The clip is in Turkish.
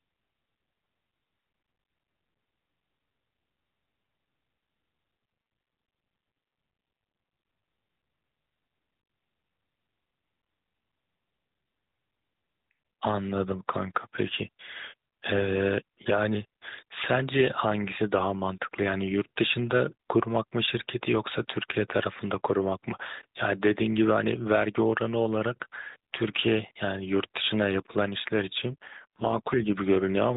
Anladım kanka. Peki. Ee, yani sence hangisi daha mantıklı? Yani yurt dışında kurmak mı şirketi yoksa Türkiye tarafında kurmak mı? Yani dediğin gibi hani vergi oranı olarak Türkiye yani yurt dışına yapılan işler için makul gibi görünüyor ama